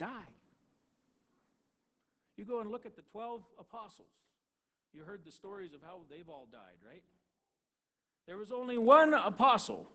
die. You go and look at the 12 apostles. You heard the stories of how they've all died, right? There was only one apostle